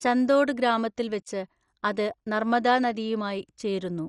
ചന്ദോഡ് ഗ്രാമത്തിൽ വച്ച് അത് നർമ്മദാനദിയുമായി ചേരുന്നു.